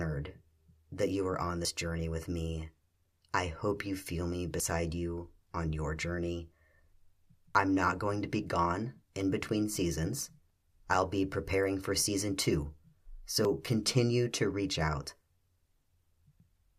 honored that you are on this journey with me. I hope you feel me beside you on your journey. I'm not going to be gone in between seasons. I'll be preparing for season two, so continue to reach out.